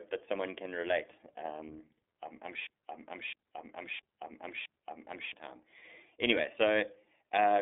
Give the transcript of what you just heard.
that someone can relate. Um, I'm, I'm, sure time. Anyway, so uh,